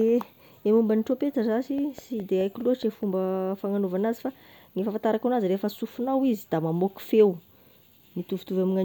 Ehe, gne momban'ny tropetra zashy sy de aiko loatry e fomba fagnagnaovana azy fa gne fahafantarako anazy, la fa sofinao izy da mamoaky feo, mitovitovy amigna